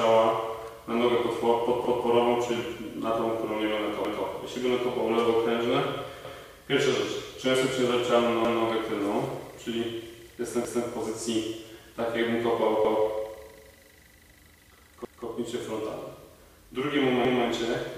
ciała na nogę podporową, czyli na tą, którą nie będę kopał. Jeśli będę kopał lewo krężne, pierwsza rzecz, często ciężar ciała na nogę tylną, czyli jestem w pozycji takiej jakbym kopał kopnięcie frontalne. W drugim momencie